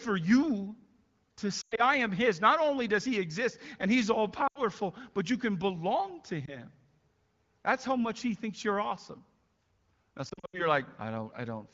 for you to say, I am His. Not only does He exist and He's all powerful, but you can belong to Him. That's how much He thinks you're awesome. Now, some of you are like, I don't, I don't